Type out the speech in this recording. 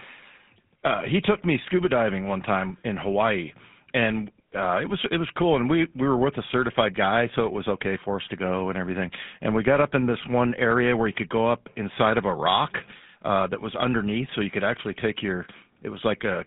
uh, he took me scuba diving one time in Hawaii, and uh, it was it was cool, and we we were with a certified guy, so it was okay for us to go and everything. And we got up in this one area where you could go up inside of a rock uh, that was underneath, so you could actually take your. It was like a, like